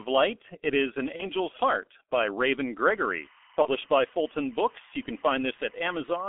Light. It is An Angel's Heart by Raven Gregory, published by Fulton Books. You can find this at Amazon,